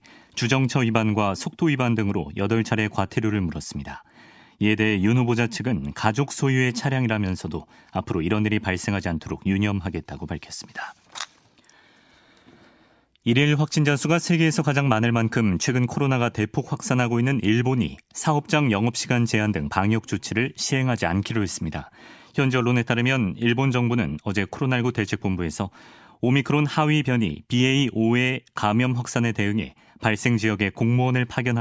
주정처 위반과 속도 위반 등으로 8차례 과태료를 물었습니다. 이에 대해 윤 후보자 측은 가족 소유의 차량이라면서도 앞으로 이런 일이 발생하지 않도록 유념하겠다고 밝혔습니다. 일일 확진자 수가 세계에서 가장 많을 만큼 최근 코로나가 대폭 확산하고 있는 일본이 사업장 영업시간 제한 등 방역 조치를 시행하지 않기로 했습니다. 현재 언론에 따르면 일본 정부는 어제 코로나19 대책본부에서 오미크론 하위 변이 BA.5의 감염 확산에 대응해 발생 지역에 공무원을 파견하는